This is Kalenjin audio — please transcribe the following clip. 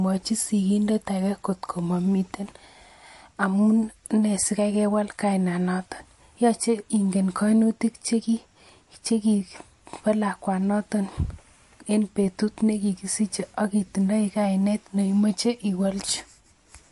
kemwochi sikindet akee kot komomiten amune sikaii kewal kainanoton, yoche ing'en koimutik chekibolakwanoton en betut nekikisiche ak itindoi kainet neimoche iwolchi.